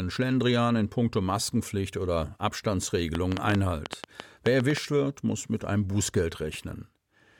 Schlendrian in puncto Maskenpflicht oder Abstandsregelungen Einhalt. Wer erwischt wird, muss mit einem Bußgeld rechnen.